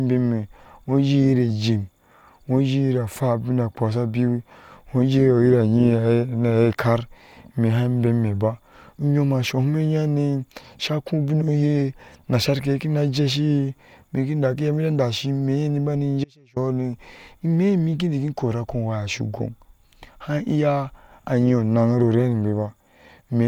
bemime baa ŋo jɛɛ oyire gim ŋo jɛe yira a nyii ni ahɛɛi ekaar ime haai bemime ba unyom ashohum eyehane asha kuh ubiŋ oye nashar keye shana jeshi me ki heti anda ishi ime ni bani ejesha ishohono, imemi kin daki koraa a khoh owaya shu ugoŋ haai iya a nyii onaŋ ro rɛɛ ni nwɛ baa, me